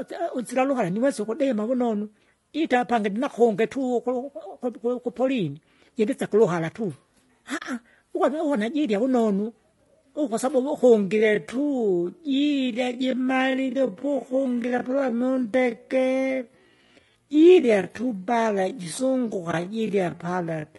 usi- unsila luhala niwesa ukudima vunonu, ita apande ndinakunge tuwo kulu uku ukumbe kuli kupolini, jingisya kuluhara tu, ugwava uona jirya vunonu, ukwasabu uvu ukungire tu jirya jimalile po ukungira pala mundeke. Jirya tu pala jisunguka jirya pala tuku.